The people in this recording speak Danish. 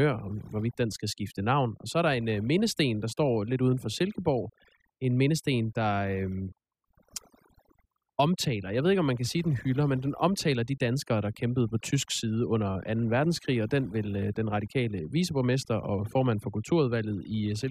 om hvorvidt den skal skifte navn. Og så er der en mindesten, der står lidt uden for Silkeborg. En mindesten, der øh, omtaler, jeg ved ikke, om man kan sige, den hylder, men den omtaler de danskere, der kæmpede på tysk side under 2. verdenskrig, og den vil den radikale viceborgmester og formand for kulturudvalget i